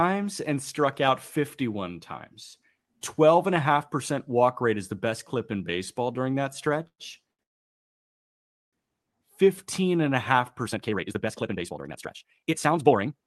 times and struck out 51 times. 12.5% walk rate is the best clip in baseball during that stretch. 15.5% K rate is the best clip in baseball during that stretch. It sounds boring. I know it's not